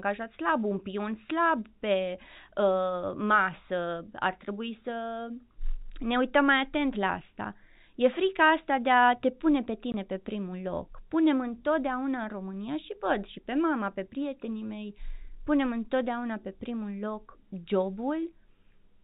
angajat slab, un pion slab pe uh, masă, ar trebui să ne uităm mai atent la asta. E frica asta de a te pune pe tine pe primul loc. Punem întotdeauna în România și văd și pe mama, pe prietenii mei, punem întotdeauna pe primul loc jobul,